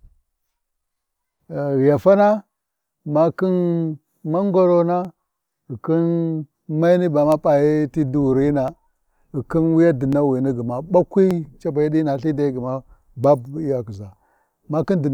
yafana ma khin mangwarona ghi khin maini ba ma p’ayi ti durai ghkhin wuwan dinawani gma ɓakwi, cabeɗi naLthi dai gma babu Iyaldiʒa, ma khin